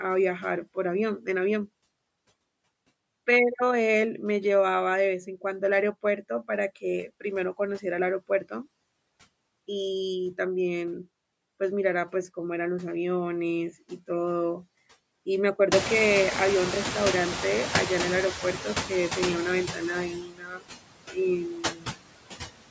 a viajar por avión, en avión, pero él me llevaba de vez en cuando al aeropuerto para que primero conociera el aeropuerto y también pues mirara pues cómo eran los aviones y todo Y me acuerdo que había un restaurante allá en el aeropuerto que tenía una ventana divina en,